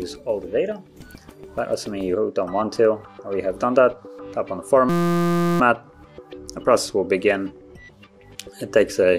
lose all the data. But assuming you don't want to, or you have done that, tap on format. The process will begin. It takes a